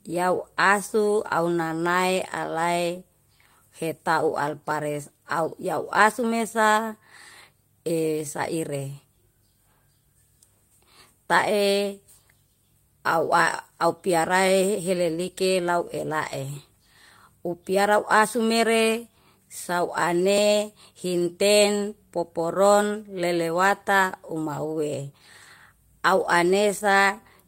Yau ahsu auw nanae alae heta ual pare au i au ahsu mesa e saire. Tae au a au pia rae helelike lau ela e, u piara uahsu mere sau ane hinte poporon lelewata umauwe, au ahnesa